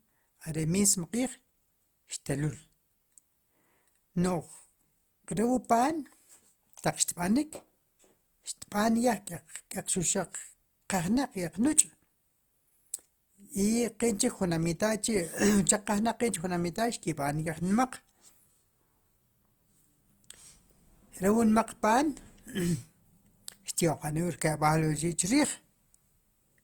are mis re q'ij xtelul n'uj re wu pan taq xb'anik tb'an ya xuxaq' k'ek nuch' i qin chi jujuntaq chi ucha qajnaq chi chu ju ju lamitad xkib'an nk'aj nma'q re wu nma'q pan xyoq'anul rkayb'al chrij